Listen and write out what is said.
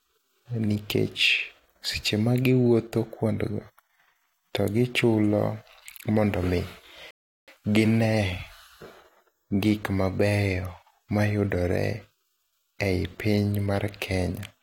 nikech seche magiwuotho kwondgo, to gichulo mondo mi ginee gik mabeyo mayudore e i piny mar Kenya.